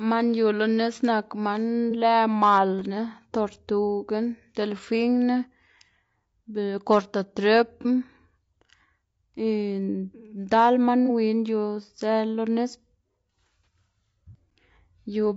Man yu lo nis nak man lë malna, tortugna, delfinna, kortatripna y ndal man win yuzë lo nis, yu